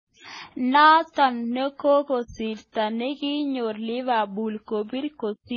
Notok kokikasarta nekinyor Liverpool kobit kosir